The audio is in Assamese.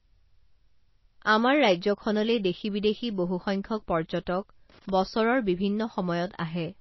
আমাৰ ৰাজ্যখনলে দেশী বিদেশী বহুসংখ্যক পৰ্যটক বছৰৰ বিভিন্ন সময়ত আহে